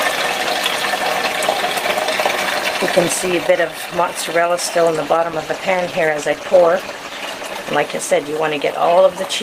You can see a bit of mozzarella still in the bottom of the pan here as I pour. And like I said, you want to get all of the